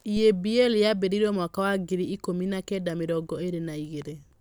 EABL yambĩrĩirio mwaka wa ngiri ikũmi na kenda mĩrongo ĩĩrĩ na igĩrĩ.